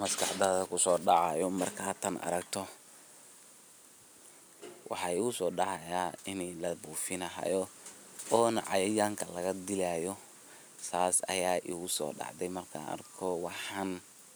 maskaxdathaa kusodacayo marka taan aragto, waxaa igusodacaayaa ini labufiini hayo, onaa cayayanka lagadiyahayo, sas ayaa igusodacdee markaan arko waxaan.